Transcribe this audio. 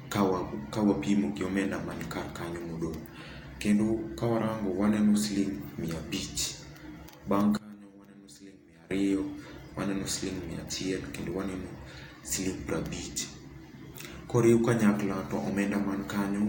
ka wapimo gi omenda man kar kanyo modong'. Kendo kawarango waneno siling' mia abich. Bang' kanyo waneno siling' mia ariyo, waneno siling' mia achiel, kendo waneno siling' piero abich. Koriw kanyakla to omenda man kanyo